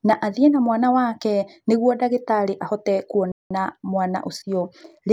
na athiĩ na mwana wake, nĩguo ndagĩtarĩ ahote kuona mwana ũcio.